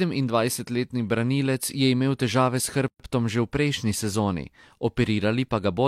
Sedemindvajsetletni branilec je imel težave s hrbtom že v prejšnji sezoni, operirali pa ga